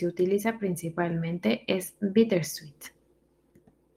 se utiliza principalmente es Bittersweet.